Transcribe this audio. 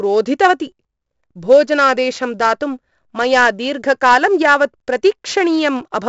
क्रोधितवती। भोजनादेशं दातुं मया दीर्घकालं यावत् प्रतीक्षणीयम् अभवत्।